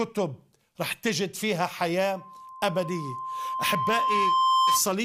الكتب رح تجد فيها حياة أبدية أحبائي الصليب